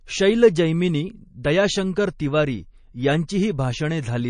शैल जैमिनी, दयाशंकर तिवारी यांचीही भाषणे झालीत.